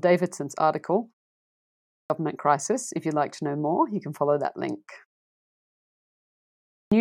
Davidsson's article government crisis. If you'd like to know more, you can follow that link. It's